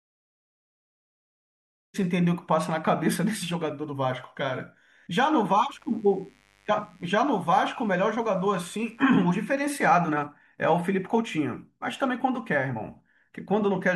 difícil entender o que passa na cabeça desse jogador do Vasco, cara. Já no Vasco, o- já, já no Vasco, o melhor jogador assim, o diferenciado, né? É o Felipe Coutinho. Mas também quando quer, irmão. Que quando não quer